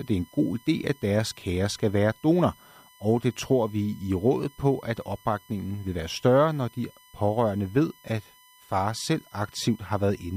at det er en god idé, at deres kære skal være donor. Og det tror vi i rådet på, at opbakningen vil være større, når de pårørende ved, at far selv aktivt har været inde